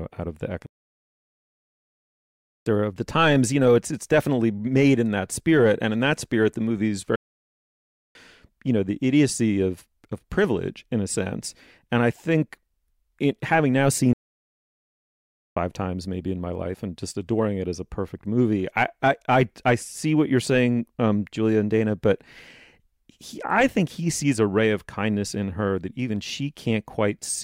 out of the economic disaster of the times you know it's it's definitely made in that spirit and in that spirit the movie is very you know the idiocy of of privilege in a sense and i think it, having now seen five times maybe in my life, and just adoring it as a perfect movie, I I I, I see what you're saying, um, Julia and Dana, but he, I think he sees a ray of kindness in her that even she can't quite